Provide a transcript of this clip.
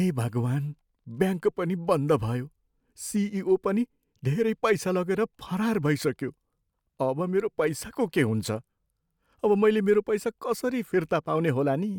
भगवान्! ब्याङ्क पनि बन्द भयो। सिइओ पनि धेरै पैसा लगेर फरार भइसक्यो। अब मेरो पैसाको के हुन्छ? अब मैले मेरो पैसा कसरी फिर्ता पाउने होला नि?